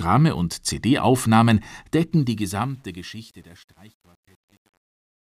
und CD-Aufnahmen decken die gesamte Geschichte der Streichquartett-Literatur ab,